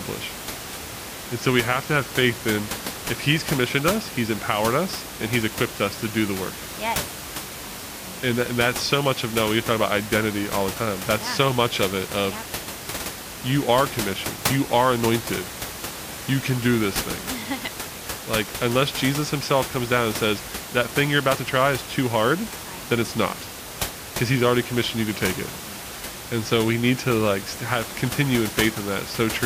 accomplish. And so we have to have faith in if He's commissioned us, He's empowered us, and He's equipped us to do the work. Yes absolutely. And, th- and that's so much of no. We talk about identity all the time. That's yeah. so much of it. Of yep. you are commissioned. You are anointed. You can do this thing. like unless Jesus Himself comes down and says that thing you're about to try is too hard, right. then it's not, because He's already commissioned you to take it. Yeah. And so we need to like have continue in faith in that. So true,